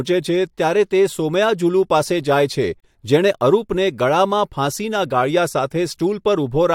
પહોંચે છે, ત્યારે તે સોમયાજુલુ પાસે જાય છે, જેણે અરુપને ગળામાં ફાંસીના ગાળિયા સાથે સ્ટૂલ પર ઊભો